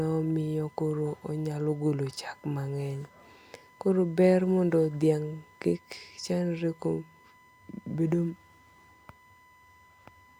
miyo koro onyalo golo chak mang'eny .Koro ber mondo dhiang' kik